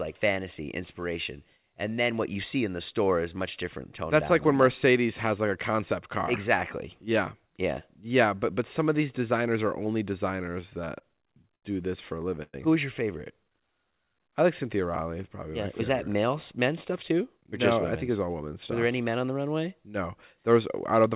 like fantasy, inspiration. And then what you see in the store is much different. tone. That's like when Mercedes has like a concept car. Exactly. Yeah. Yeah. Yeah, but but some of these designers are only designers that do this for a living. Who's your favorite? I like Cynthia Rowley. It's probably yeah. Was that male men stuff too? Or no, I think it was all women stuff. Were there any men on the runway? No, there was. Out of the